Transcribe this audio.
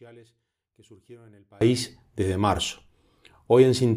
sociales que surgieron en el país desde marzo. Hoy en